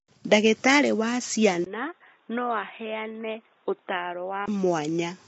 Ndagĩtarĩ wa ciana no aheane ũtaaro wa mwanya